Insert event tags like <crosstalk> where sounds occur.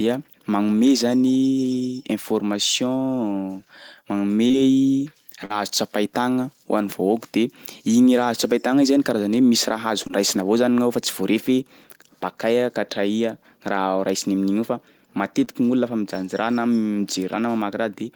dia magnome zany <hesitation> information, magnome i <noise> raha azo tsapain-tagna ho an'ny vahoaky de igny raha azo tsapain-tagna igny zany karazany hoe misy raha azony raisiny avao zany gn'ao fa tsy voarefy bakaia ka traaia raha ho raisiny amin'igny ao fa matetiky gn'olo lafa mijanjy raha na m- mijery raha na mamaky raha de